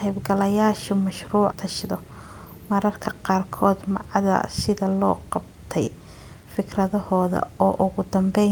ka-qaybgalayaasha mashruuca tashado, mararka qaarkood ma cadda sida loo qabtay fikradahooda oo ugu dambeyntii